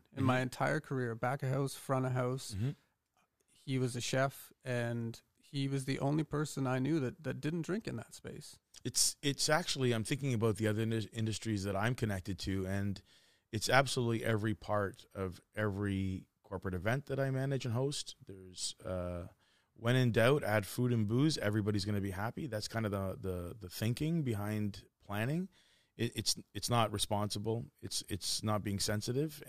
in mm-hmm. my entire career, back of house, front of house. Mm-hmm he was a chef and he was the only person I knew that, that didn't drink in that space. It's it's actually I'm thinking about the other industries that I'm connected to, and it's absolutely every part of every corporate event that I manage and host. There's uh, when in doubt, add food and booze. Everybody's going to be happy. That's kind of the the, the thinking behind planning. It, it's it's not responsible. It's it's not being sensitive.